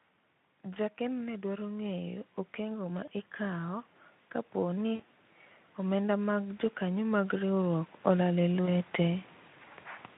jakeno ne dwaro ng'eyo okengo ma ikawo kapo ni omenda mag jokanyo mag riwruok olal e lwete